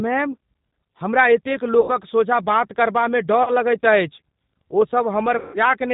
Ma'am, हमरा एतेक लोकक सोझाँ बात करबामे डर लगैत अछि। ओ सभ हमर मजाक